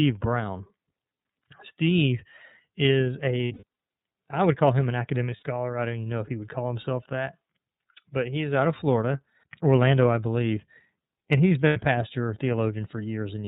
Steve Brown. Steve is a I would call him an academic scholar. I don't even know if he would call himself that, but he is out of Florida, Orlando, I believe, and he's been pastor, theologian for years and